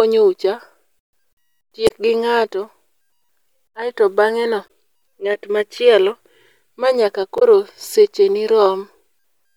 konyou cha tiek gi ng'ato, aeto bang'eno ng'at machielo manyaka koro secheni rom,